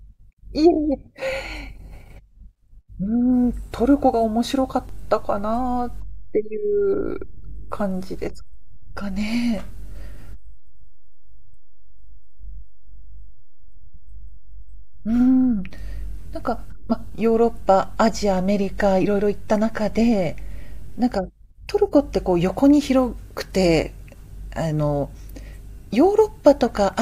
えいえ、うーん、トルコが面白かったかなっていう感じですかね。うん。なんか、ま、ヨーロッパ、アジア、アメリカ、いろいろ行った中で、なんか、トルコってこう横に広くて、あの、ヨーロッパとかア